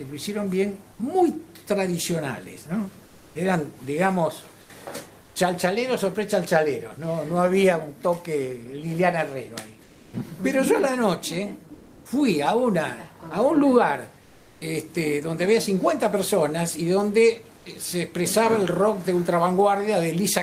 que lo hicieron bien, muy tradicionales, ¿no? Eran, digamos, chalchaleros o prechalchaleros, ¿no? no había un toque Liliana Herrero ahí. Pero yo la noche fui a, una, a un lugar este, donde había 50 personas y donde eh, se expresaba el rock de ultravanguardia de Lisa